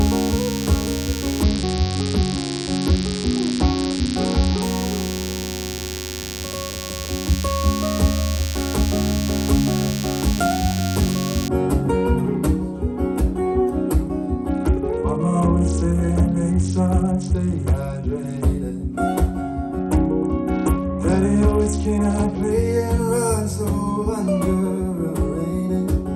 sun, stay hydrated Daddy always can I play and run so underrated